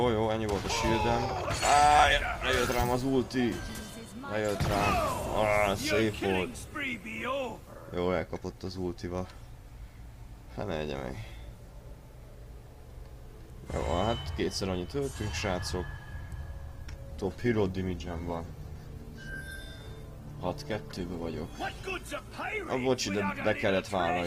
jó, ennyi volt a shieldem. Áj, lejött rám az ulti. Lejött rám. Ah, szép volt. Jó, elkapott az ultival. Fene egye meg. Jó, hát kétszer annyit öltünk, srácok. Top Hero damage van. 6 2 ben vagyok. A ah, bocsi, de be kellett vállaljam